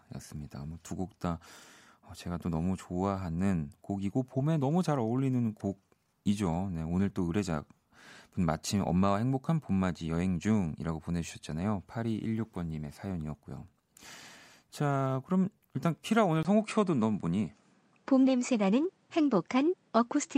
봄이와였습니다. 뭐 두 곡다 어, 제가 또 너무 좋아하는 곡이고 봄에 너무 잘 어울리는 곡이죠. 네, 오늘 또 의뢰작 분 마침 엄마와 행복한 봄맞이 여행 중이라고 보내주셨잖아요. 8216번님의 사연이었고요. 자, 그럼 일단 키라 오늘 선곡 키워드 넌 뭐니? 봄 냄새 나는 행복한 어쿠스틱에서